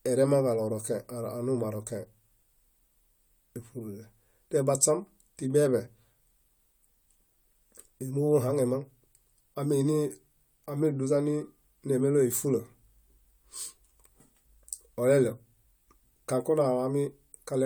eeremaŋ kaɭo anoomu arokẽe. Tebaśam timeeḃe moḃuɦaŋemaŋ amiduźani neemeloya ífula, oleɭew, kanko nalaami